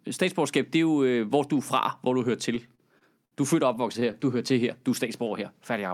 Statsborgerskab, det er jo, øh, hvor du er fra, hvor du hører til. Du er født og opvokset her, du hører til her, du er statsborger her. Færdig